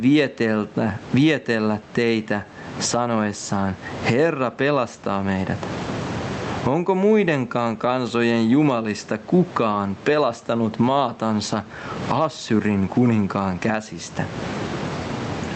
vieteltä, vietellä teitä sanoessaan, Herra pelastaa meidät. Onko muidenkaan kansojen jumalista kukaan pelastanut maatansa Assyrin kuninkaan käsistä?